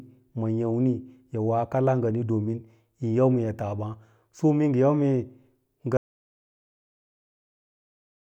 ma yàmni a kala a ngani domin yin yau mee yi taa ɓaa, so mee ngɚn yau mee ngɚ